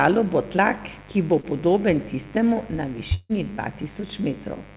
bo tlak, ki bo podoben tistemu na višini dva tisoč metrov.